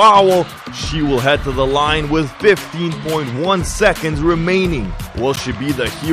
foul. She will head to the line with 15.1 seconds remaining. Will she be the hero